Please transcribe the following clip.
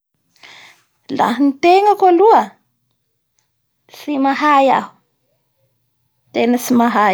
Laha ny tenako aloha tsy mahay iaho tena tsy mahay,